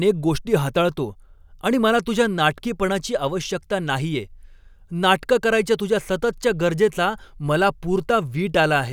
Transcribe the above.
अनेक गोष्टी हाताळतो आणि मला तुझ्या नाटकीपणाची आवश्यकता नाहीये. नाटकं करायच्या तुझ्या सततच्या गरजेचा मला पुरता वीट आला आहे.